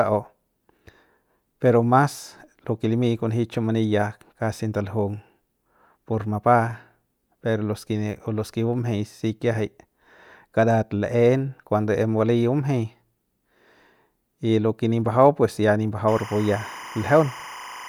batsa'au pero mas lo ke limi kunji chiu mani kuni ya kasi ndaljung por mapa pero los ke o los ke bumjey si ki'jai karat l'en kuande em bali bumjei y lo ke nip mbajau pues ya nip mbajau rapu ya ljeun